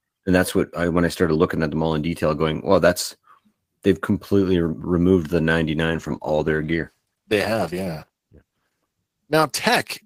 and that's what I when I started looking at them all in detail, going, "Well, that's they've completely re- removed the 99 from all their gear." They have, yeah. yeah. Now tech